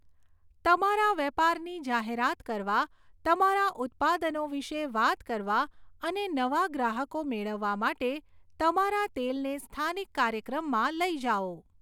તમારા વેપારની જાહેરાત કરવા, તમારા ઉત્પાદનો વિશે વાત કરવા અને નવા ગ્રાહકો મેળવવા માટે તમારા તેલને સ્થાનિક કાર્યક્રમમાં લઈ જાઓ.